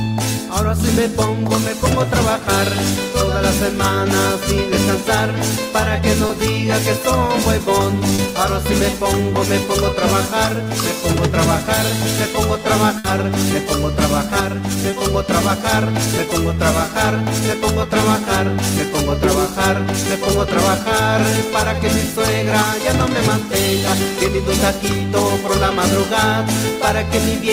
me pongo, me pongo a trabajar semanas sin descansar Para que no diga que soy huevón Ahora si me pongo, me pongo a trabajar Me pongo a trabajar, me pongo a trabajar Me pongo a trabajar, me pongo a trabajar Me pongo a trabajar, me pongo a trabajar Me pongo a trabajar, Para que mi suegra ya no me mantenga Teniendo un taquito por la madrugada Para que mi